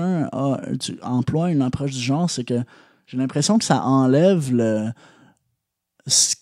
emploie une approche du genre, c'est que j'ai l'impression que ça enlève le, ce